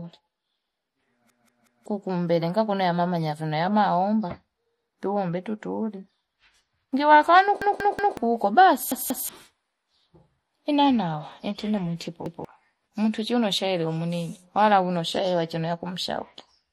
basi kukumbele ngakumanya namavuna namaomba tuombe tu tulii, ngiwakwnu kuelewana kuko basi nena nao ikinuti poto mtu chiuno chelewa wala unosheye chino kumshauri